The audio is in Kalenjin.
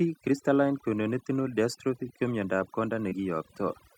crystalline corneoretinal dystrophy ko myondab konda nekiyoptoi